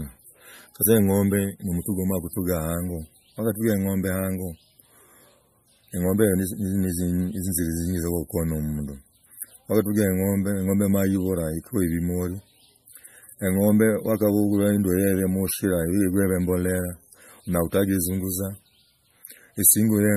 Sasa eng’omba no mutuga wamala kutuga ango, wakatuga eng’omba hango ingo eyo izi kukonya omundu luakatuga eng’omba, eng’omba emara eibula ekuha bimoli, eng’omba wakabukula ndoho bebe motshira wabe embolaa onyala kutaga etzinguza. Esingo yi